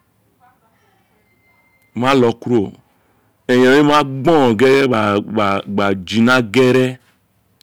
kuro eyen we ma gboron gere gba jina gere